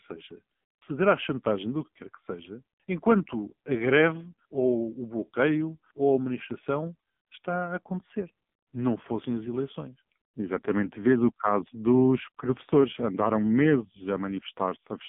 seja, ceder à chantagem do que quer que seja, enquanto a greve ou o bloqueio ou a manifestação está a acontecer. Não fossem as eleições. Exatamente. Vês o caso dos professores, andaram meses a manifestar-se, a fechar